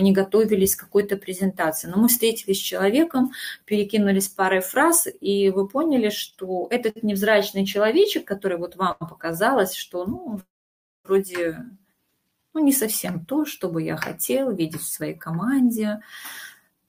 не готовились к какой-то презентации, но мы встретились с человеком, перекинулись парой фраз, и вы поняли, что этот невзрачный человечек, который вот вам показалось, что, ну, вроде ну, не совсем то, что бы я хотел видеть в своей команде.